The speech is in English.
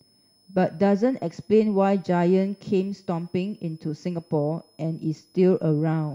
but doesn't explain why Giant came stomping into Singapore and is still around